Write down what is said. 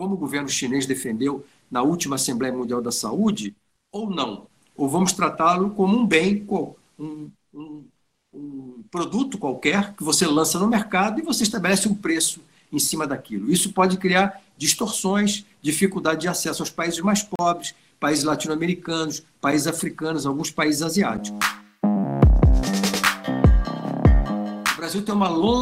como o governo chinês defendeu na última Assembleia Mundial da Saúde, ou não? Ou vamos tratá-lo como um bem, um, um, um produto qualquer que você lança no mercado e você estabelece um preço em cima daquilo? Isso pode criar distorções, dificuldade de acesso aos países mais pobres, países latino-americanos, países africanos, alguns países asiáticos. O Brasil tem uma longa